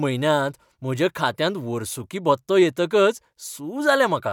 म्हयन्यांत म्हज्या खात्यांत वर्सुकी भत्तो येतकच सू जालें म्हाका.